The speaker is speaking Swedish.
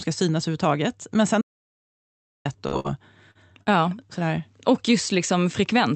ska synas överhuvudtaget. Men sen och ja. sådär. Och just liksom frekvensen,